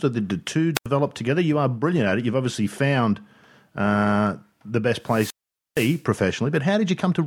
or did the two develop together? You are brilliant at it. You've obviously found uh, the best professionally. But how did you come to